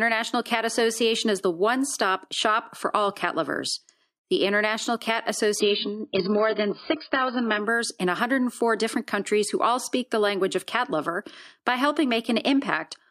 International Cat Association is the one stop shop for all cat lovers. The International Cat Association is more than 6,000 members in 104 different countries who all speak the language of cat lover by helping make an impact